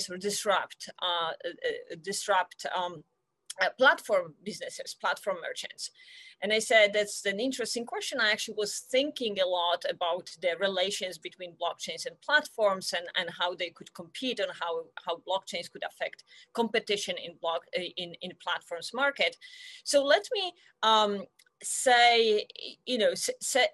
or disrupt, disrupt um, uh, platform businesses, platform merchants. And I said, that's an interesting question. I actually was thinking a lot about the relations between blockchains and platforms and, and how they could compete and how, how blockchains could affect competition in, block, uh, in, in platforms market. So let me um, say you know